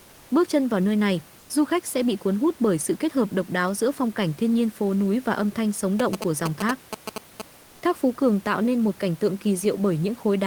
Bước chân vào nơi này, du khách sẽ bị cuốn hút bởi sự kết hợp độc đáo giữa phong cảnh thiên nhiên phố núi và âm thanh sống động của dòng thác. Thác Phú Cường tạo nên một cảnh tượng kỳ diệu bởi những khối